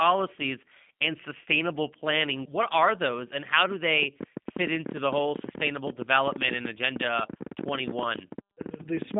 policies and sustainable planning. What are those, and how do they fit into the whole sustainable development and agenda? 21? The smart